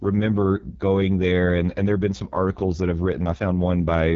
remember going there and, and there have been some articles that have written i found one by